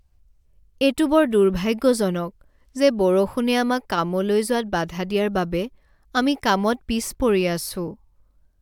এইটো বৰ দুৰ্ভাগ্যজনক যে বৰষুণে আমাক কামলৈ যোৱাত বাধা দিয়াৰ বাবে আমি কামত পিছপৰি আছোঁ।